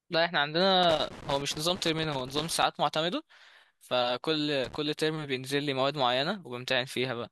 لا احنا عندنا هو مش نظام ترمين هو نظام ساعات معتمده فكل كل ترم بينزل لي مواد معينة وبمتحن فيها بقى